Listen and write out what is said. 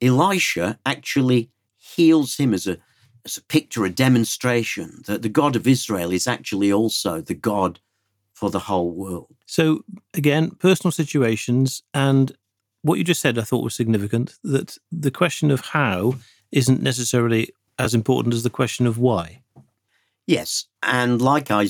Elisha actually heals him as a it's a picture, a demonstration that the God of Israel is actually also the God for the whole world. So, again, personal situations and what you just said I thought was significant that the question of how isn't necessarily as important as the question of why. Yes. And like I